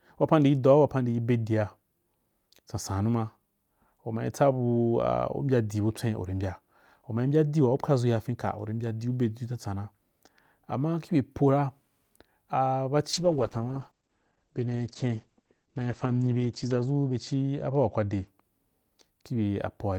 wapan ndii doa wapan ndii be diasan san nuwma nmai tsubu-a u-mbyadi butsuewen uri mbya umai mbyadi waa upwazu ya kenka uri mbyadia bediu sansan’an amma kibye pora a-bachi buawatama bemaikyen nai ran mibe zube zhii abawa kwasde kibye apoari